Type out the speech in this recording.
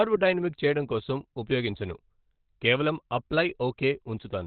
Curve dynamic చేయడం కోసం ఉపయోగించను కేవలం అప్లై ఓకే ఉంచుతాను.